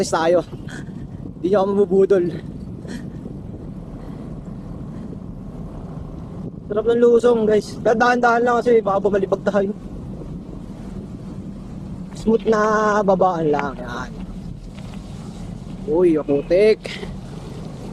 tayo. Hindi nyo ako mabubudol. Sarap ng lusong mm, guys. Pero dahan-dahan lang kasi baka bumalibag tayo. Smooth na babaan lang. Yan. Uy, akutik.